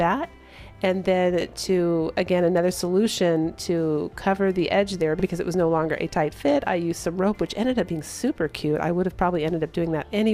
that and then to again another solution to cover the edge there because it was no longer a tight fit i used some rope which ended up being super cute i would have probably ended up doing that